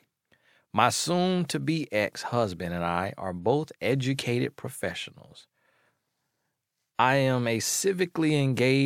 My soon to be ex husband and I are both educated professionals. I am a civically engaged